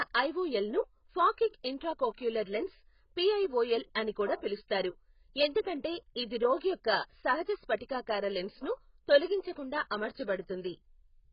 ఐఓఎల్ను phakic intraocular lens , PIOL అని కూడా పిలుస్తారు, ఎందుకంటే ఇది రోగి యొక్క సహజ స్ఫటికాకార లెన్స్ను తొలగించకుండా అమర్చబడుతుంది.